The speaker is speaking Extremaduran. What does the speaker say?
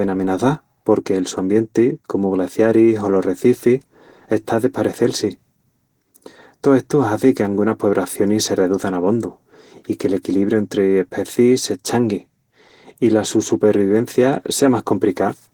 vén amenazás porque el su ambienti, comu glaciaris o los recifis, está a desparecel-si. Tó estu hazi que angunas puebracionis se reduçan abondu i que l'equilibriu entri especiis s'eschangui i la su supervivencia sea más compricá.